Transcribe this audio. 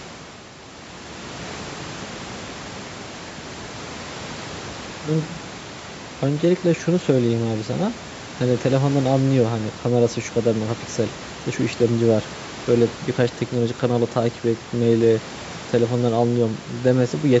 Öncelikle şunu söyleyeyim abi sana. Hani telefondan anlıyor hani kamerası şu kadar megapiksel, işte şu işlemci var. Böyle birkaç teknoloji kanalı takip etmeyle telefondan anlıyorum demesi bu